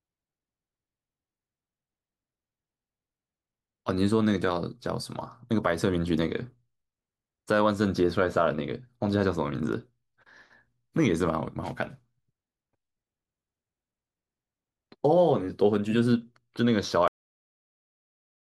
哦，你是说那个叫叫什么啊那个白色面具，那个在万圣节出来杀人那个，忘记他叫什么名字了那个也是蛮好蛮好看的。哦，你是夺魂锯就是就那个小矮